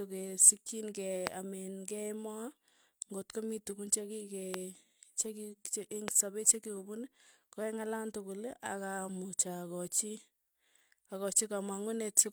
sikesikchin ke amen kei emoo. ng'ot komii tukun chekikee cheki chek eng' sapee chekikopun keng'alal tukul ak amuch akochi akochi kamang'unet